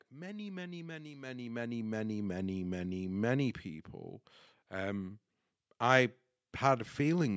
many, many, many, many, many, many, many, many, many people, um, I had a feeling